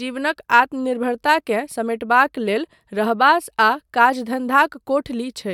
जीवनक आत्मनिर्भरताकेँ समेटबाक लेल रहबास आ काजधन्धाक कोठली छै।